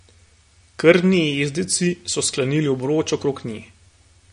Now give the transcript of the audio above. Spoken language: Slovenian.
Krvni jezdeci so sklenili obroč okrog nje.